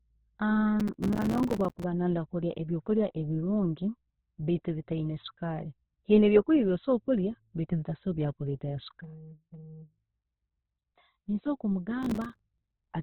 Munywaani wange obu akuba nayenda kurya ebyokurya ebirungi baitu ebitaine sukaari, nsobola kumugamba